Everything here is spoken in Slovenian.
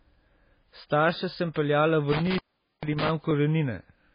Starše sem peljala v imam korenine.